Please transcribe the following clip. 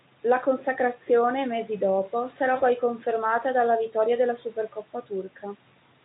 La consacrazione, mesi dopo, sarà poi confermata dalla vittoria della Supercoppa turca.